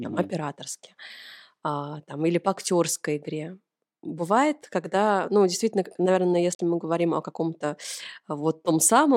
там mm-hmm. операторски, а, там, или по актерской игре. Бывает, когда, ну, действительно, наверное, если мы говорим о каком-то вот том самом